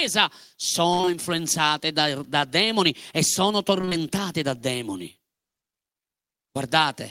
Chiesa, sono influenzate da, da demoni e sono tormentate da demoni. Guardate,